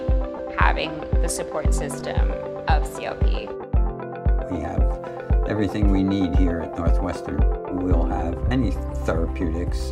having the support system of CLP. We have everything we need here at Northwestern. We'll have many therapeutics